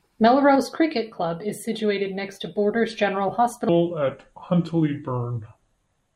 Melrose Cricket Club is situated next to Borders General Hospital at Huntlyburn.